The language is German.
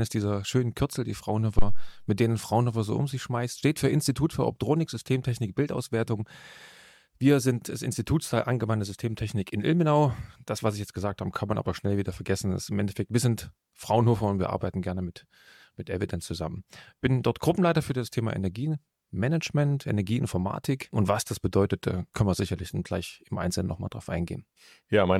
dieser schönen Kürzel, die Fraunhofer, mit denen Fraunhofer so um sich schmeißt, steht für Institut für Optronik, Systemtechnik, Bildauswertung. Wir sind das Institutsteil angewandte Systemtechnik in Ilmenau. Das, was ich jetzt gesagt habe, kann man aber schnell wieder vergessen. Das ist im Endeffekt, wir sind Fraunhofer und wir arbeiten gerne mit, mit Evident zusammen. Bin dort Gruppenleiter für das Thema Energien Management, Energieinformatik und was das bedeutet, da können wir sicherlich gleich im Einzelnen nochmal drauf eingehen. Ja, mein